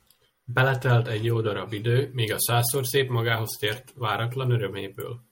Beletelt egy jó darab idő, míg a százszorszép magához tért váratlan öröméből.